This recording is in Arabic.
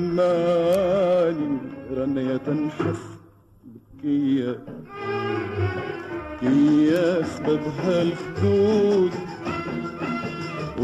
سمعني رنية تنحس بكية كيا سببها الخدود